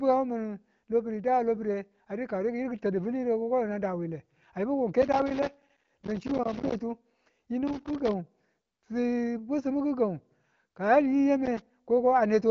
bwa min lobiri da a lobiri ng are kawure yidu ki̱tadu firi ko kano nan da wile. a yimbubu keda wile, ng chi wa bide to yinu gi̱gang ng ti bwesimu gi̱gang kaya yi yame ko ko anetuwe